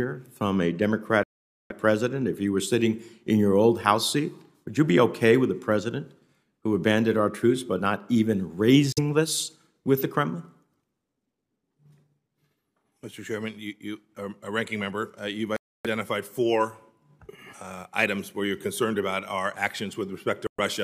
from a Democratic president if you were sitting in your old House seat? Would you be okay with a president who abandoned our troops but not even raising this with the Kremlin? Mr. Chairman, you, you are um, a ranking member. Uh, you've identified four uh, items where you're concerned about our actions with respect to Russia.